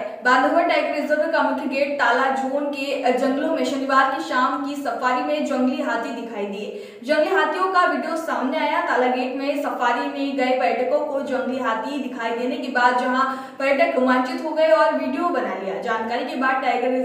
Bandhavgarh tiger reserve का मुख्य gate ताला जोन के जंगलों में शनिवार की शाम की सफारी में जंगली हाथी दिखाई दिए जंगली हाथियों का वीडियो सामने आया ताला गेट में सफारी में गए पर्यटकों को जंगली हाथी दिखाई देने के बाद जहाँ पर्यटक रोमांचित हो गए और वीडियो बना लिया जानकारी के बाद टाइगर